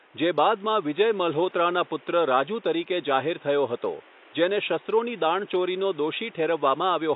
જે બાદમાં વિજય મલ્હોત્રાના પુત્ર રાજુ તરીકે જાહેર થયો હતો, જેને શસ્ત્રોની દાણચોરીનો દોષી ઠેરવવામાં આવ્યો